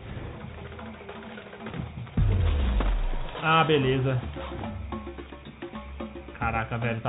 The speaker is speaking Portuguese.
Ah, beleza. Caraca, velho, tá